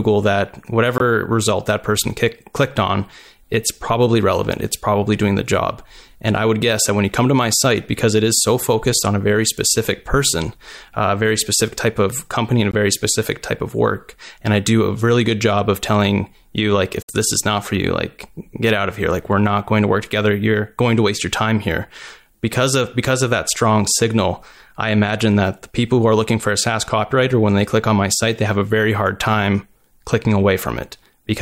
Google that whatever result that person kick, clicked on, it's probably relevant. It's probably doing the job. And I would guess that when you come to my site, because it is so focused on a very specific person, a very specific type of company, and a very specific type of work, and I do a really good job of telling you, like, if this is not for you, like, get out of here. Like, we're not going to work together. You're going to waste your time here. Because of because of that strong signal, I imagine that the people who are looking for a SaaS copywriter, when they click on my site, they have a very hard time clicking away from it because